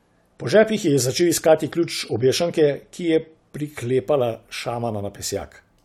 Po žepih je začel iskati ključ obešanke, ki je priklepala šamana na pesjak.